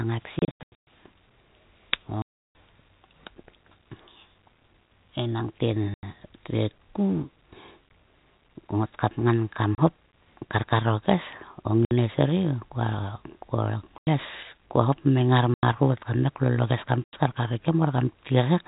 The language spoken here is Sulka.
a ksie tok. O enangte tetku ngot kapngan kam hop karkar o ges. O ngnes ri klues. Ko hop meng ngar marot kam ngai klol o ges kam karkarukhe mor kam ptur he